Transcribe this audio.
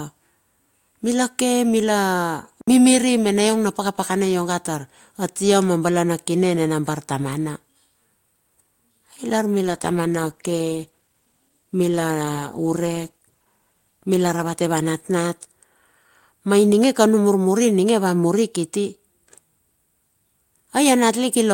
mila mimiri mena iong na pakapakana ionga tar atia ma balana kine nina bartamana. Mila tamana ke, mila urek, mila ravate va natnat, ma ininge kan u murmuri ninge, va muri kiti. Ai a natlik